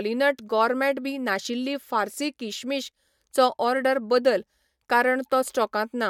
क्वॉलिनट gourmet बीं नाशिल्लीं फार्सी किशमिश चो ऑर्डर बदल कारण तो स्टॉकांत ना